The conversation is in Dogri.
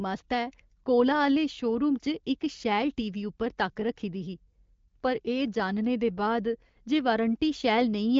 आस्तै कोला आह्‌ले शोरूम च इक शैल टी. वी. उप्पर तक्क रक्खी दी ही, पर एह् जानने दे बाद जे वारंटी शैल नेईं